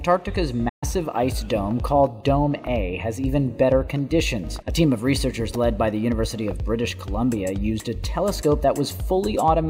Antarctica's massive ice dome called Dome A has even better conditions. A team of researchers led by the University of British Columbia used a telescope that was fully